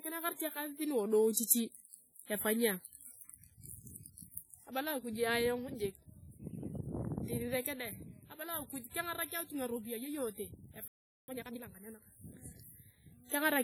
nakinaa karecha ekaas tani wadiochichi efanyi ayongo. Abalang akuj ayong hil teni sek deng abalang akuj kengarat ayong ngakopiyae yeyote efany ayong ekaasi jik loa ngakam a nakang. Kengarak